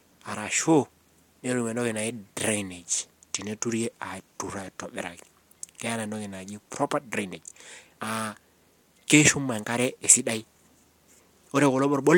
arashu netum entoki naji drainage teneturi aturr aitobiraki keeta entoki naji proper drainage uh keishum enkare esidai ore kulo borbol